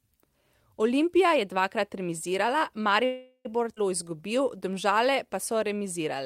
Olimpija je dvakrat remizirala, Maribor celo izgubil, Domžale pa so remizirale.